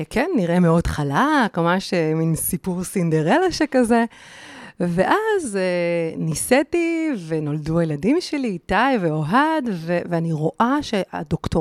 כן, נראה מאוד חלק, ממש אה, מין סיפור סינדרלה שכזה. ואז אה, ניסיתי ונולדו הילדים שלי, איתי ואוהד, ו- ואני רואה שהדוקטורט